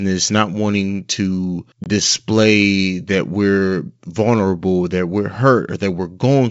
not wanting to display that we're vulnerable, that we're hurt, or that we're going